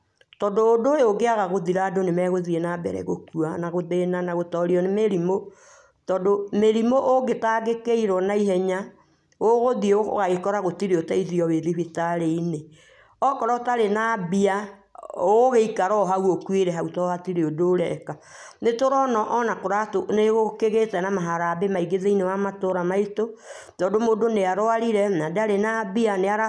tondũ ũndũ ũyũ ũngĩaga gũthira, andũ nĩ magũthiĩ nambere gũkua, na gũthĩna, na gũtorio nĩ mĩrimũ. Tondũ mĩrimũ ũngĩtaangĩkĩirwo naihenya, ũgũthiĩ ũgagĩkora gũtirĩ na ũteithio wĩ thibitarĩ-inĩ. Okorwo ũtarĩ na mbia, ũgũgĩikara o hau ũkuĩre hau to hatirĩ kĩndũ ũreka. Nĩ tũraona o na nĩ gũkĩgĩĩte na maharambee maingĩ thĩinĩ wa matũra maitũ tondũ mũndũ nĩ arũarire na ndarĩ na mbia, nĩ --